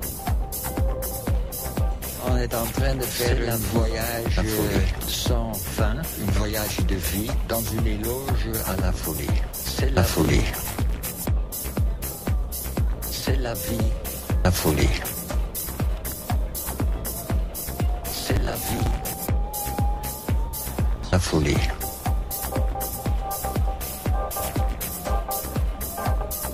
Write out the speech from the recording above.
On est en train de faire un voyage euh, sans fin, un voyage de vie dans une éloge à la folie. C'est la, folie. C'est la vie. La folie. la vie, la folie.